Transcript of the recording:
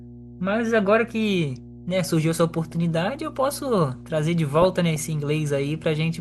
Mas agora que, né, surgiu essa oportunidade, eu posso trazer de volta, né, esse inglês aí pra gente